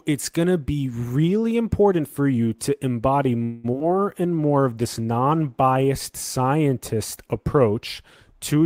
it's going to be really important for you to embody more and more of this non biased scientist approach to